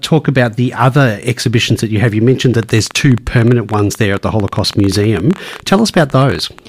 talk about the other exhibitions that you have. You mentioned that there's two permanent ones there at the Holocaust Museum. Tell us about those.